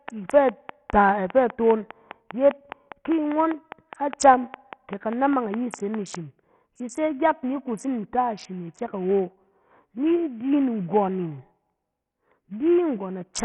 Ifɛ- taat, ifɛ- toon yet, ki ngɔn acam kɛ kanamang ayi, i se yin ayɛt ishim, i se gyat ni kuus yin ntek ishim e kyɛk awo, ni di yin nggɔn yin, di nggɔn acam